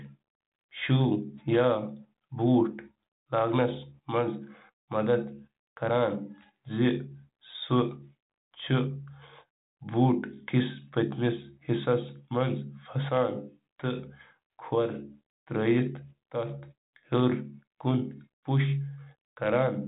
تُہنٛدِس کھۄرَس تُہنٛدِس بوٗٹَس منٛز آسٲنی سان ژلنَس منٛز مدد کرنہٕ خٲطرٕ استعمال چھُ یِوان کرنہٕ۔ بنیٲدی طور پٲٹھۍ چھُ یہِ ٹول اکھ ہموار ریمپ فراہم کران یُس تُہنٛدِس بوٗٹٕچ کھوٗر پتھ کُن چھُ تُلان، ییٚلہِ